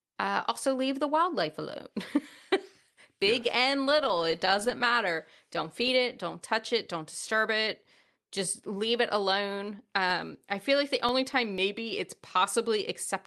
Uh, also, leave the wildlife alone. big and little, it doesn't matter. Don't feed it, don't touch it, don't disturb it. Just leave it alone. Um, I feel like the only time maybe it's possibly acceptable